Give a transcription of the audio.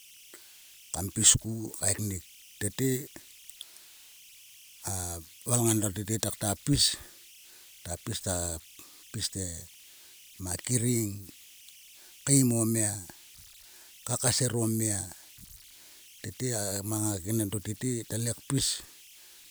Kam pis ku kaiknik. Tete a valngan ta tete takta pis. Ta pis. ta pis te nma kering. keim o mia. kakaser o mia. Tete mang a keknen to tete tale kpis.